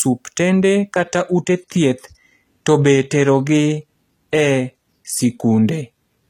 osuptende, kata ute thieth. To be terogi e sikunde.